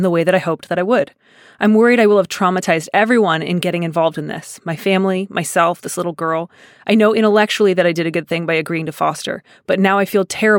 the way that I hoped that I would. I'm worried I will have traumatized everyone in getting involved in this my family, myself, this little girl. I know intellectually that I did a good thing by agreeing to foster, but now I feel terrible